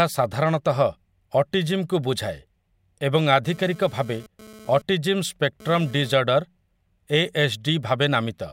ସାଧାରଣତଃ 'ଅଟିଜିମ୍'କୁ ବୁଝାଏ ଏବଂ ଆଧିକାରିକ ଭାବେ 'ଅଟିଜିମ୍ ସ୍ପେକ୍ଟ୍ରମ୍ ଡିଜ୍ଅର୍ଡ଼ର୍‌‌',ଏଏସ୍ଡି, ଭାବେ ନାମିତ ।